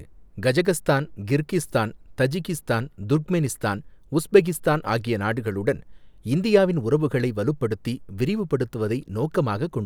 Kazakhstan, Kyrgyzstan, Tajikistan, Turkmenistan, Uzbekistan ஆகிய நாடுகளுடன் இந்தியாவின் உறவுகளை வலுப்படுத்தி விரிவுபடுத்துவதை நோக்கமாகக்